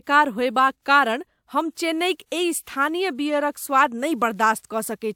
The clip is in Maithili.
बेकार होएबाक कारण हम चेन्नइक एहि स्थानीय बियरक स्वाद नहि बर्दास्त कऽ सकैत